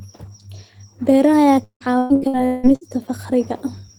Beeraha ayaa kaa caawin kara dhimista faqriga.